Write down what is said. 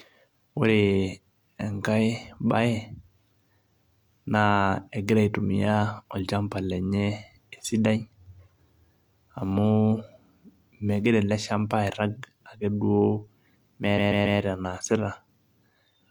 ore enkae bae na egira aitumia olchamba lenye esidai amu megira eleshamba airag ake duo meeta enaasita